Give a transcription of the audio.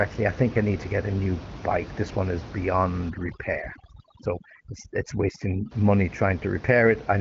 correctly. I think I need to get a new bike. This one is beyond repair. So it's, it's wasting money trying to repair it. I